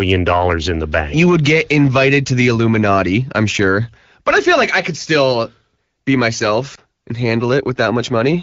billion dollars in the bank. You would get invited to the Illuminati, I'm sure. But I feel like I could still be myself and handle it with that much money.